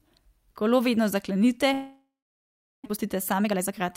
Kolo vedno zaklenite, pustite samega le za kratek